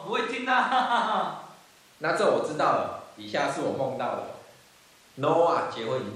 婆会听啊。那这我知道了，以下是我梦到的。Nova 结婚已经